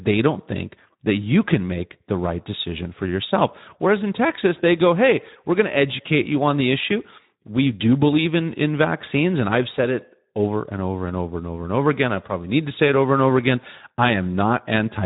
they don't think that you can make the right decision for yourself. Whereas in Texas, they go, hey, we're going to educate you on the issue. We do believe in, in vaccines, and I've said it over and over and over and over and over again. I probably need to say it over and over again. I am not anti